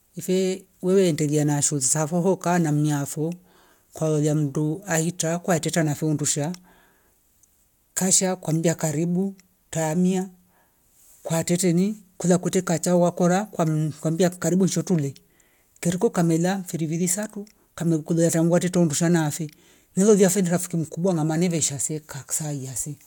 ife uwe ndelia na shuuzavo ho kana miafo kwa holia mndu haita kwaiteta na fuo ndusha kasha kwambia karibu tamia kwatete nyi kula kwete kachawa wakora kwa mmh kwambia karibu nccho tule kiriko kamela firiviri satu kamekulea tangu wateta undusha nafe mlolia fe ndrafiki mkubwa nganimi sha seka ksai yase